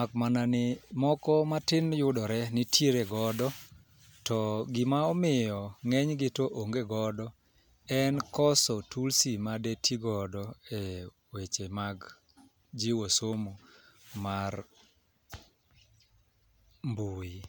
mak mana ni moko matin yudore nitiere godo to gima omiyo ng'eny gi to onge godo en koso tulsi made tii godo e weche mag jiwo somo mar mbui.